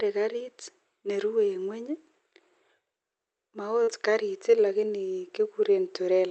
karit nerue en ngweny maokot karit niton ko tirelait